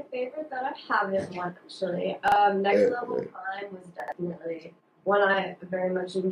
favorite that I haven't won actually. Um, Next Level Prime was definitely one I very much